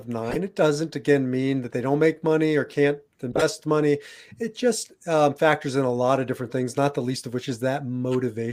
of nine. It doesn't again mean that they don't make money or can't invest money. It just um, factors in a lot of different things, not the least of which is that motivation.